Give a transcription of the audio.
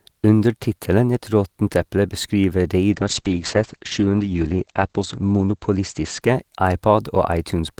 Under tittelen «Et råttent eple» beskriver Reidar Spigseth 7. juli Apples monopolistiske iPod- og